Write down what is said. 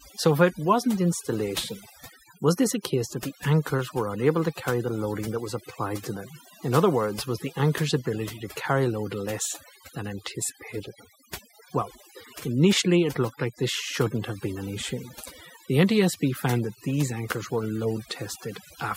So, if it wasn't installation, was this a case that the anchors were unable to carry the loading that was applied to them? In other words, was the anchor's ability to carry load less than anticipated? Well, initially it looked like this shouldn't have been an issue. The NTSB found that these anchors were load tested after